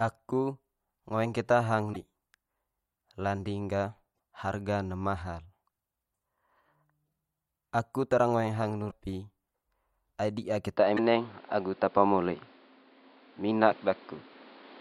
aku ngoeng keta hang landing gah harga'n ne mahal. Aku tara ngoeng hang nuru japi ai di'a keta teneng agu tapa mole minak daku.